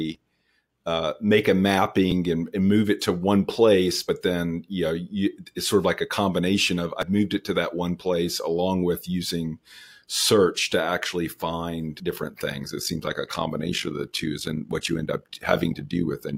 uh, make a mapping and, and, move it to one place but then you know you, it's sort of like a combination of i moved it to that one place along with using search to actually find different things it seems like a combination of the two is and what you end up having to do within